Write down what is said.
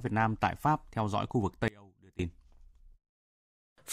Việt Nam tại Pháp theo dõi khu vực Tây tin. Phát